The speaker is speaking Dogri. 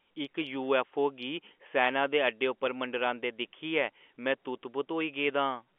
इक यूऐफ्फओ गी सैना दे अड्डे उप्पर मंडरांदे दिक्खियै में तुत्त-बुत्त होई गेदा आं।